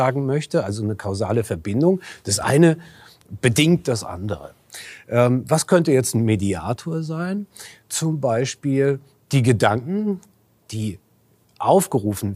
sagen möchte, also eine kausale Verbindung. Das eine bedingt das andere. Ähm, was könnte jetzt ein Mediator sein? Zum Beispiel die Gedanken, die aufgerufen